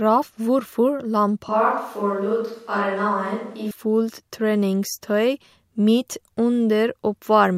Telegraph hvorfor Lampard forlot arenaen i fullt treningstøy midt under oppvarmingen.